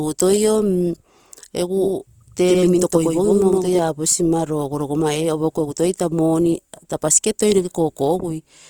toio mm tee min tokoiposino egu toi aposi mma roogo, rogomma ee taa basket toi noke kokogui,